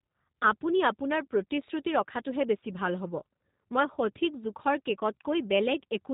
আপুনি আপোনাৰ প্ৰতিশ্ৰুতি ৰখাটোহে বেছি ভাল হ'ব। মই সঠিক জোখৰ কে'কতকৈ বেলেগ একো